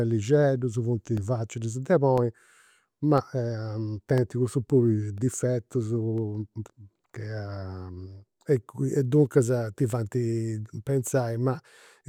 bellixeddus, funt facilis de poniri, ma tenint cussus puru difetus e duncas ti faint pentzai, ma